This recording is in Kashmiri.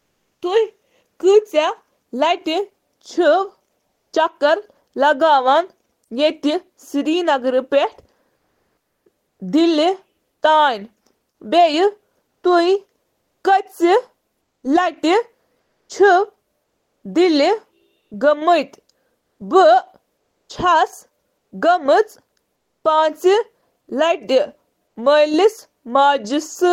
تۄہہِ کٔژِ لَٹہِ چھُکھ سری نگر پٮ۪ٹھٕ دِلہِ تام سفر کوٚرمُت۔ تۄہہِ کٔژِ لَٹہِ گوٚو دِلہِ؟ بہٕ گوٚو پانٛژِ لٹہِ۔